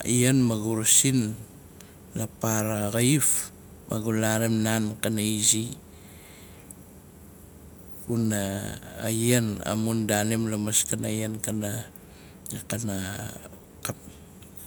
yan magu rasin la para xaif, magu larim naan kana izi. kuna ayan amun daanim lamaskana yan kana kana